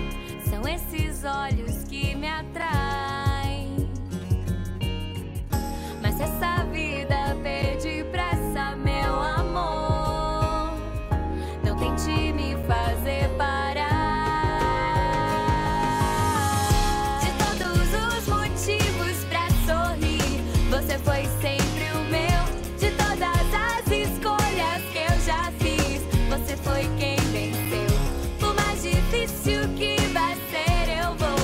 são esses olhos que me atraem. o que vai ser, eu vou